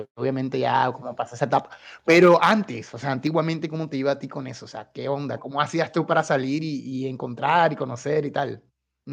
obviamente ya como pasa esa etapa. Pero antes, o sea, antiguamente, ¿cómo te iba a ti con eso? O sea, ¿qué onda? ¿Cómo hacías tú para salir y, y encontrar y conocer y tal?